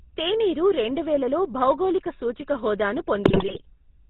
తేనీరు రెండువేలలో భౌగోళిక సూచిక హోదాను పొందింది.